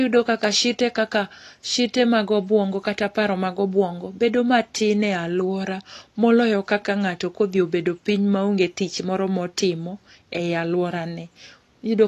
iyudo kaka shite kaka, shite mag obuongo kata paro mag obuongo bedo matin e alwora moloyo kaka ngáto ka odhi obedo piny maonge tich moro motimo e alworane. Iyudo